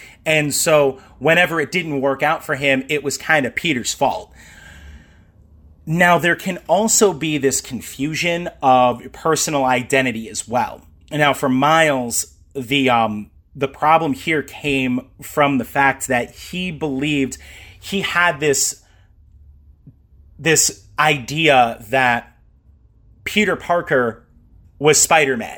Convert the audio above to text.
And so, whenever it didn't work out for him, it was kind of Peter's fault. Now, there can also be this confusion of personal identity as well. Now, for Miles, the, um, the problem here came from the fact that he believed he had this, this idea that Peter Parker was Spider Man,